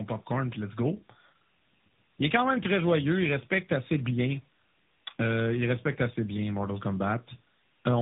popcorn, puis let's go. Il est quand même très joyeux, il respecte assez bien, euh, il respecte assez bien Mortal Kombat. Euh, on